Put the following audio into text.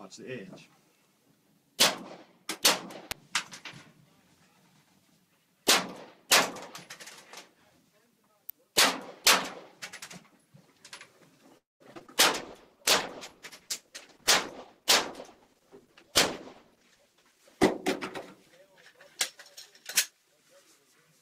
Watch the edge.